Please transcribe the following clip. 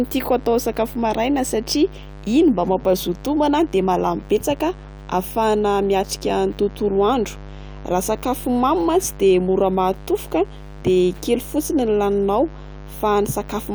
no tiako atao sakafo maraina satria iny mba mampazoto homana. De mahalany betsaka ahafahana miatrika ny tontolo andro. Raha sakafo mamy mantsy, dia mora mahatofoka, de kely fotsiny no laninao. Fa ny sakafo